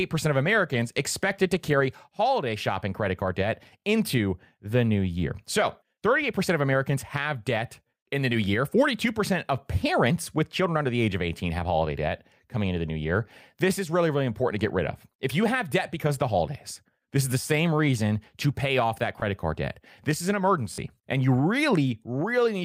of Americans expected to carry holiday shopping credit card debt into the new year. So, 38% of Americans have debt in the new year. 42% of parents with children under the age of 18 have holiday debt coming into the new year. This is really, really important to get rid of. If you have debt because of the holidays, this is the same reason to pay off that credit card debt. This is an emergency, and you really, really need